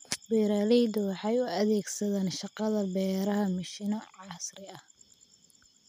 Beeraleydu waxay u adeegsadaan shaqada beeraha mishiino casri ah.